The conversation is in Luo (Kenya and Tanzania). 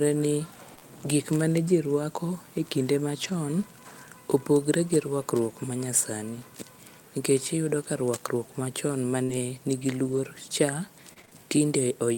ni gik mane ji rwako e kinde machon opogre gi rwakruok manyasani, nikech iyudo ni rwakruok machon mane nigi luor cha, tinde